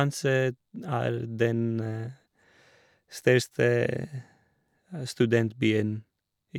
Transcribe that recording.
kanskje dn er den største studentbyen